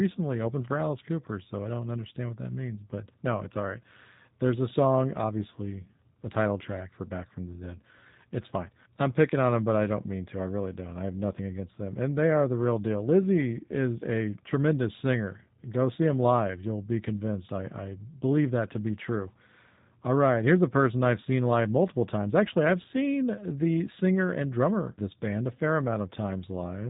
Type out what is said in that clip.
recently open for Alice Cooper, so I don't understand what that means, but no, it's all right. There's a song, obviously, a title track for Back from the Dead. It's fine. I'm picking on them, but I don't mean to. I really don't. I have nothing against them. And they are the real deal. Lizzie is a tremendous singer. Go see them live. You'll be convinced. I, I believe that to be true. All right, here's a person I've seen live multiple times. Actually, I've seen the singer and drummer this band a fair amount of times live.